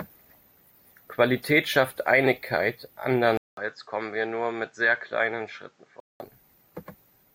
Qualität schafft Einigkeit, andernfalls kommen wir nur mit sehr kleinen Schritten voran.